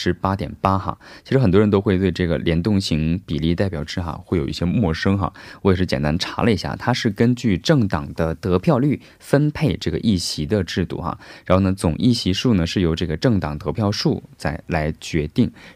十八点八哈。其实很多人都会对这个联动型比例代表。是哈，会有一些陌生哈。我也是简单查了一下，它是根据政党的得票率分配这个议席的制度哈。然后呢，总议席数呢是由这个政党得票数再来决定。